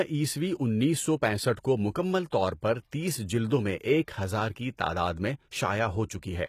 عیسوی انیس سو پینسٹھ کو مکمل طور پر تیس جلدوں میں ایک ہزار کی تعداد میں شائع ہو چکی ہے۔